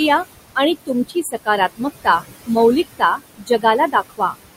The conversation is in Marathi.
या आणि तुमची सकारात्मकता, मौलिकता जगाला दाखवा.